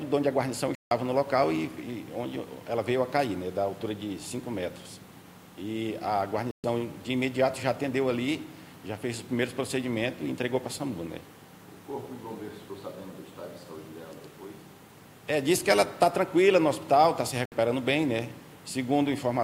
de onde a guarnição estava no local e, e onde ela veio a cair, né, da altura de 5 metros. E a guarnição de imediato já atendeu ali, já fez os primeiros procedimentos e entregou para a SAMU. Né. O corpo de bombeiros ficou sabendo do estado de saúde dela depois? É, disse que ela está tranquila no hospital, está se recuperando bem, né? Segundo informações,